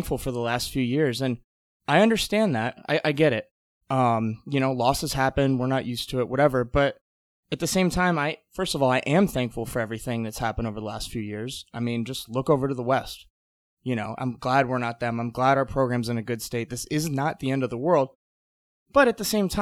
for the last few years. And I understand that. I, I get it. Um, you know, losses happen. We're not used to it, whatever. But at the same time, I, first of all, I am thankful for everything that's happened over the last few years. I mean, just look over to the West. You know, I'm glad we're not them. I'm glad our program's in a good state. This is not the end of the world but at the same